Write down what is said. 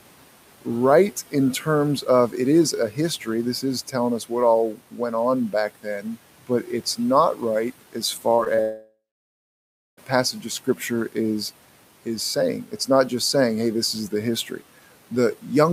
right in terms of it is a history. This is telling us what all went on back then, but it's not right as far as that passage of scripture is is saying. It's not just saying, "Hey, this is the history." The Young's